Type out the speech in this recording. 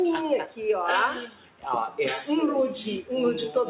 mim aqui, ó. Ah. Ah, essa. Um nude, um nude um, todo